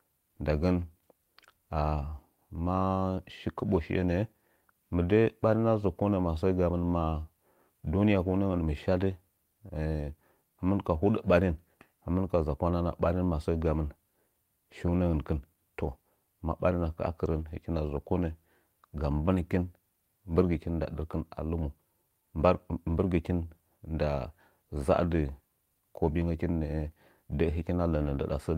ndagən haa ma mishi kɨbə shiye nə'ə mɨdə'ə barina zə konə masə gamɨn dunya kunə mɨ shadɨ eh hɨmɨn ka huɗə barin hɨmɨn ka zakwana na ɓarin masə gamɨn shiunəngərkɨn toh ma barina kaꞌa kɨrən həkina zəkonə ga bankɨn mbɨrgikin nda dirkɨn a lɨmu, “ban-mbirgikin” nda za'adɨ kobingəkim nə'ə də'ə hɨkina lənə ndɨdangən sə